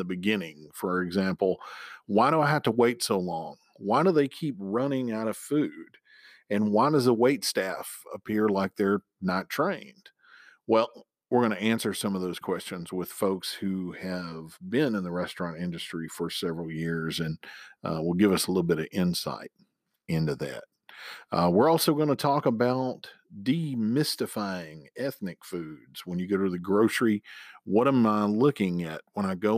the beginning. For example, why do I have to wait so long? Why do they keep running out of food? And why does the wait staff appear like they're not trained? Well, we're going to answer some of those questions with folks who have been in the restaurant industry for several years and uh, will give us a little bit of insight into that. Uh, we're also going to talk about demystifying ethnic foods. When you go to the grocery, what am I looking at when I go